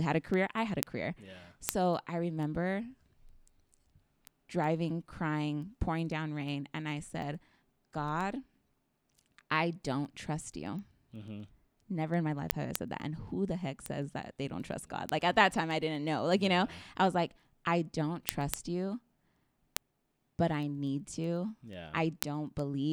had a career, I had a career. Yeah. So I remember driving, crying, pouring down rain, and I said, God, I don't trust you. Mm-hmm. Never in my life have I said that. And who the heck says that they don't trust God? Like at that time, I didn't know. Like, you know, I was like, I don't trust you, but I need to. Yeah. I don't believe